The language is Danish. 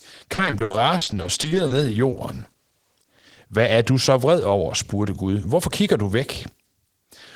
Kain blev rasen og stirrede ned i jorden. Hvad er du så vred over, spurgte Gud. Hvorfor kigger du væk?